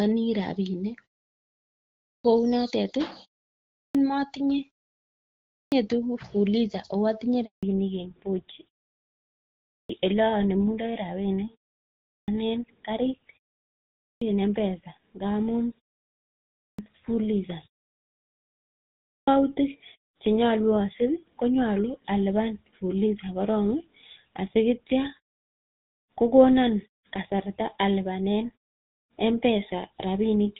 rapinik kou notet matinye tuguk fuliza o atinye rapinik en pochi ole anemundai rapinik alipanen kariit apaishen mpesa amun fuliza. kakwautik che nyalu asup ko nyalun alipan fuliza koron asiko yetya kokonanan kasarta alipanen mpesa rapinikchuk